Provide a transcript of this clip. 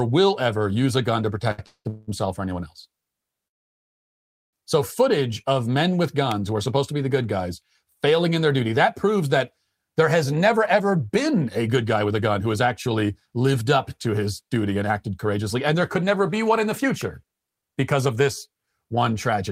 will ever use a gun to protect himself or anyone else. So footage of men with guns who are supposed to be the good guys failing in their duty, that proves that there has never ever been a good guy with a gun who has actually lived up to his duty and acted courageously. And there could never be one in the future because of this one tragedy.